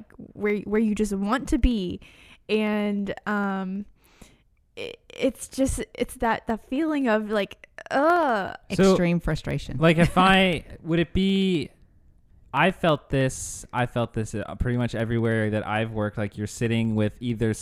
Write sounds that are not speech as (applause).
where where you just want to be and um it, it's just it's that the feeling of like uh so, extreme frustration like if (laughs) i would it be I felt this. I felt this uh, pretty much everywhere that I've worked. Like you're sitting with either